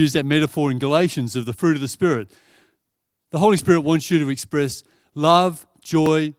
use that metaphor in Galatians of the fruit of the Spirit. The Holy Spirit wants you to express love, joy,